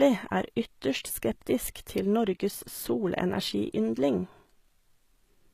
er ytterst skeptisk til Norges solenergiyndling.